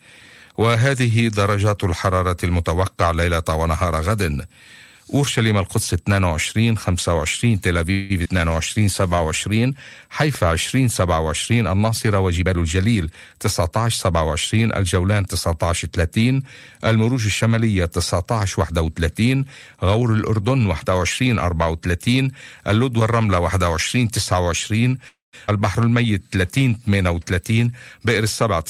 وهذه درجات الحرارة المتوقع ليلة ونهار غد أورشليم القدس 22 25 تل أبيب 22 27 حيفا 20 27 الناصرة وجبال الجليل 19 27 الجولان 19 30 المروج الشمالية 19 31 غور الأردن 21 34 اللد والرملة 21 29 البحر الميت 30 38 بئر السبع